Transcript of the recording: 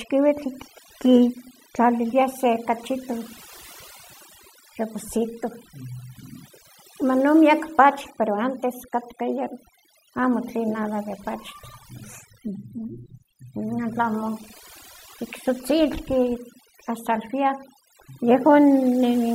chikiwitl kitlaliliah se kachito rebosito, manon miak pachtli pero katkaya amo tlen nada de pachtle, wan tlamo iksotzintl kitlasalwiah, yehon